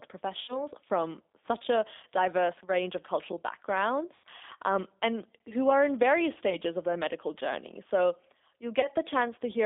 professionals from such a diverse range of cultural backgrounds um, and who are in various stages of their medical journey. So, You'll get the chance to hear